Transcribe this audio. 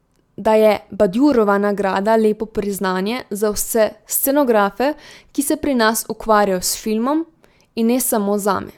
da je Badjurova nagrada lepo priznanje za vse scenografe, ki se pri nas ukvarjajo s filmom, in ne samo zame.